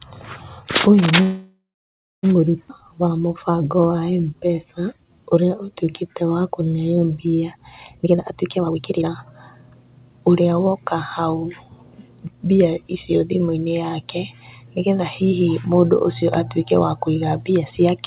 Ũyũ nĩ mũruti wa mũbango wa Mpesa, ũrĩa ũtuĩkĩte wa kũneyo mbia, nĩgetha atuĩke wa gwĩkĩrĩra ũria woka hau mbia icio thimũ-inĩ yake, nĩgetha hihi mũndũ ũcio atũĩke wa kũiga mbia ciake,